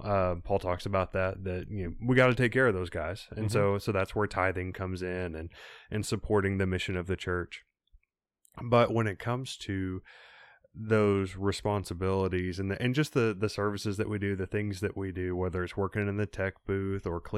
Uh, Paul talks about that, that, you know, we got to take care of those guys. And mm-hmm. so, so that's where tithing comes in and, and supporting the mission of the church. But when it comes to, those responsibilities and the, and just the the services that we do, the things that we do, whether it's working in the tech booth or